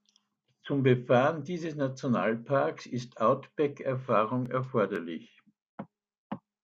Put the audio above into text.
Zum Befahren dieses Nationalparks ist Outback-Erfahrung erforderlich.